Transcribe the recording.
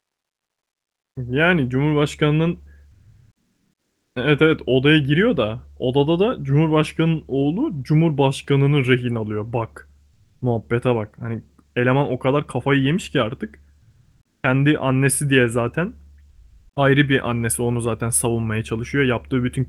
Yani Cumhurbaşkanının evet evet odaya giriyor da odada da Cumhurbaşkanının oğlu Cumhurbaşkanını rehin alıyor. Bak. Muhabbete bak. Hani eleman o kadar kafayı yemiş ki artık. Kendi annesi diye zaten ayrı bir annesi onu zaten savunmaya çalışıyor. Yaptığı bütün